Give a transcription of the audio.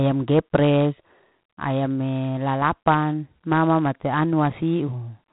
ayam geprek. ayam e lalapan mama mate anua siu